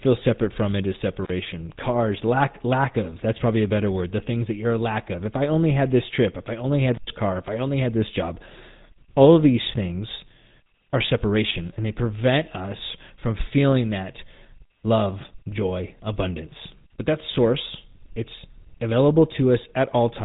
feel separate from it is separation. Cars, lack lack of. That's probably a better word. The things that you're a lack of. If I only had this trip, if I only had car, if I only had this job, all of these things are separation, and they prevent us from feeling that love, joy, abundance. But that's source. It's available to us at all